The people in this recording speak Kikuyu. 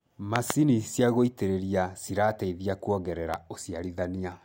macinĩ cia gũitĩrĩria cirateithia kuongerera uciarithanĩa